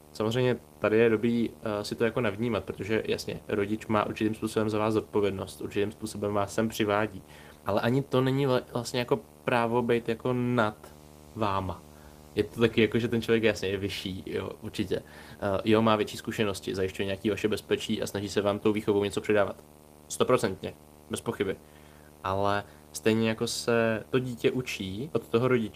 Samozřejmě tady je dobrý uh, si to jako navnímat, protože jasně, rodič má určitým způsobem za vás odpovědnost, určitým způsobem vás sem přivádí, ale ani to není vlastně jako právo být jako nad váma je to taky jako, že ten člověk jasně je vyšší, jo, určitě. Uh, jo, má větší zkušenosti, zajišťuje nějaký vaše bezpečí a snaží se vám tou výchovou něco předávat. Stoprocentně, bez pochyby. Ale stejně jako se to dítě učí od toho rodiče,